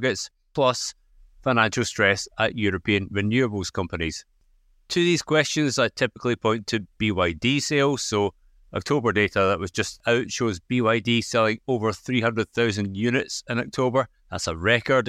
targets, plus financial stress at European renewables companies. To these questions, I typically point to BYD sales. So, October data that was just out shows BYD selling over 300,000 units in October. That's a record,